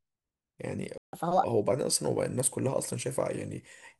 يعني فهو هو بعدين اصلا هو الناس كلها اصلا شايفه يعني